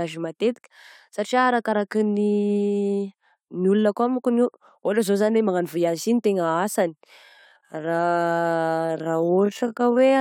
matetika, satria arakaraka ny ny olona ko mankony io, ohatra zao izany hoe magnano voyage igny tena asany, raha raha ohatra ka hoa